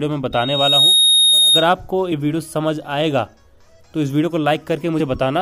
में बताने वाला हूँ और अगर आपको ये वीडियो समझ आएगा तो इस वीडियो को लाइक करके मुझे बताना